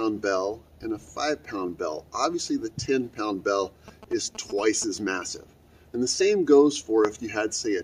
pound bell and a 5 pound bell. Obviously, the 10 pound bell is twice as massive. And the same goes for if you had, say, a